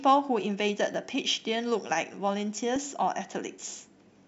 people who invaded the pitch didn't look like volunteers or athletes